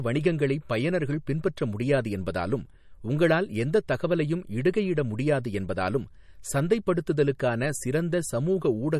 வணிகங்களைப் பயனர்கள் பின்பற்ற முடியாது என்பதாலும் உங்களால் எந்தத் தகவலையும் இடுகையிட முடியாது என்பதாலும் சந்தைப்படுத்துதலுக்கான சிறந்த சமூக